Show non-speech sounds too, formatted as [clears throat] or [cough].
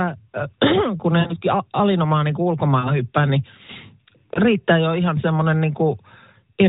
[clears throat] kun ei nytkin alinomaan niin ulkomailla hyppää, niin riittää jo ihan semmoinen niin eri